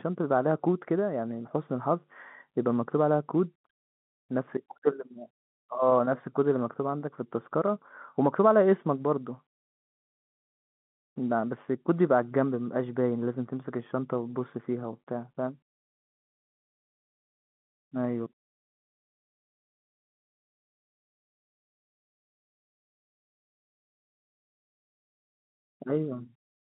الشنطه بيبقى عليها كود كده يعني لحسن الحظ يبقى مكتوب عليها كود نفس الكود اللي م- اه نفس الكود اللي مكتوب عندك في التذكره ومكتوب على اسمك برضه لا بس الكود بيبقى على الجنب مبقاش باين لازم تمسك الشنطه وتبص فيها وبتاع فاهم ايوه ايوه